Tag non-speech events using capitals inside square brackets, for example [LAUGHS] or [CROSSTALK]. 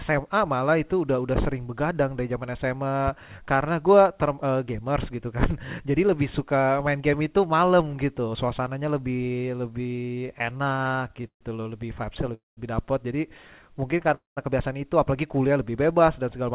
SMA malah itu udah udah sering begadang dari zaman SMA karena gue term eh, gamers gitu kan [LAUGHS] jadi lebih suka main game itu malam gitu suasananya lebih lebih enak gitu loh lebih vibesnya lebih dapet jadi mungkin karena kebiasaan itu apalagi kuliah lebih bebas dan segala